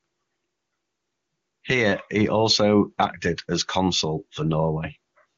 Here he also acted as Consul for Norway.